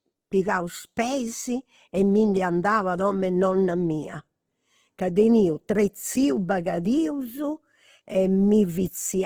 pigau is peis e mi ndi andau a domu 'e nonna mia, ca teniu tres tzius bagadius e mi fiziant